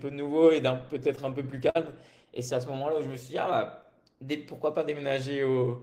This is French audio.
peu nouveau et d'un peut-être un peu plus calme. Et c'est à ce moment-là où je me suis dit, ah bah, dé- pourquoi pas déménager au,